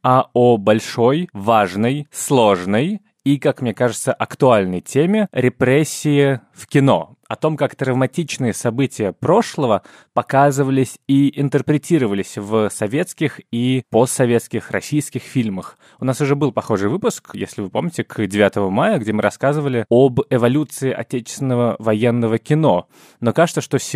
а о большой, важной, сложной и, как мне кажется, актуальной теме репрессии в кино о том, как травматичные события прошлого показывались и интерпретировались в советских и постсоветских российских фильмах. У нас уже был похожий выпуск, если вы помните, к 9 мая, где мы рассказывали об эволюции отечественного военного кино. Но кажется, что